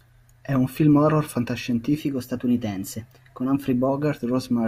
È un film horror fantascientifico statunitense con Humphrey Bogart, Rosemary